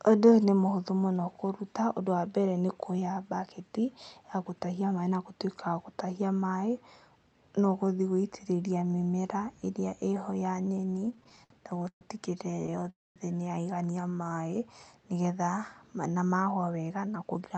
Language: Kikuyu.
Ũndũ ũyũ nĩ mũhũthũ mũno kũruta, ũndũ wa mbere nĩ kuoya mbaketi ya gũtahia maĩ, na gũtuĩka wa gũtahia maĩ, nĩ ũgũthiĩ gũitĩrĩria mĩmera ĩrĩa ĩho ya nyeni na gũtigĩrĩra yothe nĩ yaigania maĩ, nĩgetha, na mahũa wega na kuongerera